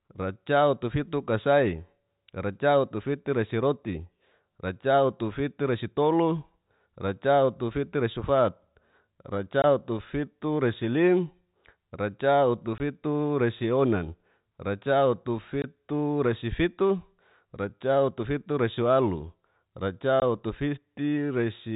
racautufitukasai, sacautufiturasiroti, racautufiturasitolu, racautufirurasifat. racautufiturasilim, racautufiturasionan, racautufituresifitu, racautufiturasialu, racautusirurasisia,